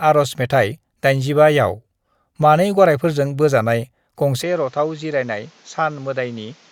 आरज मेथाय 85 याव, मानै गरायफोरजों बोजानाय गंसे रथआव जिरायनाय सान मोदायनि